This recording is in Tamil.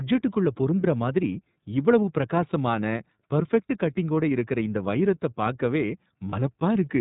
பட்ஜெட்டுக்குள்ள போருந்தரமாதிரி இவ்வளவு பிரகாசமான, பெர்ஃபெக்ட் கட்டிங்கோட இருக்கற இந்த வைரத்த பாக்கவே மலப்பா இருக்கு.